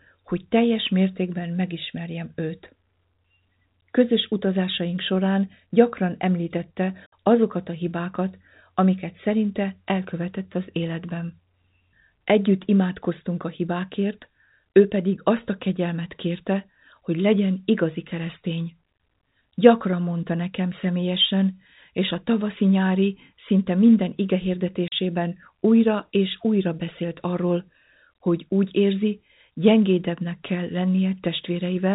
hogy teljes mértékben megismerjem őt. Közös utazásaink során gyakran említette azokat a hibákat, amiket szerinte elkövetett az életben. Együtt imádkoztunk a hibákért, ő pedig azt a kegyelmet kérte, hogy legyen igazi keresztény. Gyakran mondta nekem személyesen, és a tavaszi-nyári, szinte minden hirdetésében újra és újra beszélt arról, hogy úgy érzi, gyengédebbnek kell lennie testvéreivel,